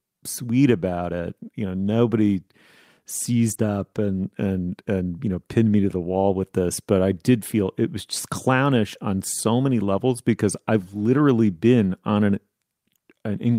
sweet about it. You know, nobody seized up and and and you know pinned me to the wall with this but i did feel it was just clownish on so many levels because i've literally been on an an english